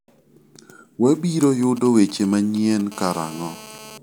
Wabiro yudo weche manyien karang'o?